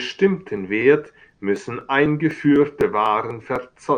bestimmten Wert müssen eingeführte Waren verzollt